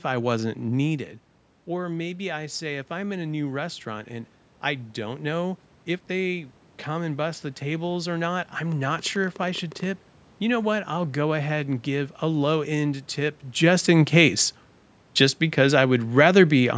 I wasn't needed. Or maybe I say, if I'm in a new restaurant and I don't know if they come and bust the tables or not, I'm not sure if I should tip you know what? I'll go ahead and give a low end tip just in case, just because I would rather be on